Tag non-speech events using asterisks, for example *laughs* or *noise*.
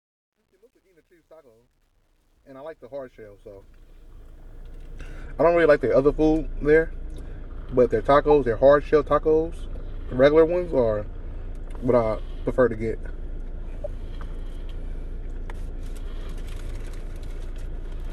*laughs* you're mostly eating a cheese taco, and I like the hard shell. So I don't really like the other food there, but their tacos, their hard shell tacos, the regular ones are what I prefer to get.